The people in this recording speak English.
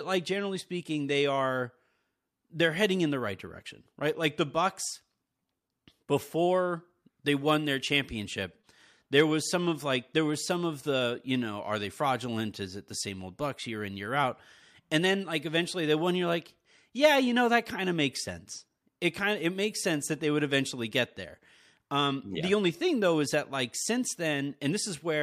like generally speaking, they are they're heading in the right direction, right? Like the Bucks before they won their championship, there was some of like there was some of the you know are they fraudulent? Is it the same old Bucks year in year out? And then like eventually they won. You're like, yeah, you know that kind of makes sense. It kind of it makes sense that they would eventually get there. Um, yeah. The only thing though is that like since then, and this is where